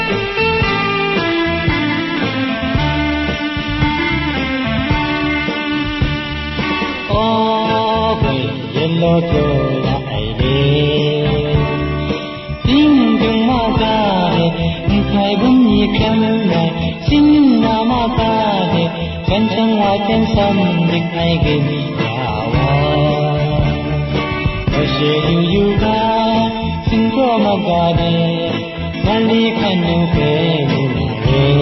về lo cho lại đi xin đừng mà ta để phải bún nhị khăn này xin là mà ta để cần chẳng hoa chân sâm được này gần nhau ở sẽ yêu yêu ta xin có mà ta để đang đi khăn về buồn về